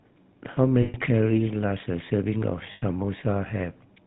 how many calories does a serving of Samosa have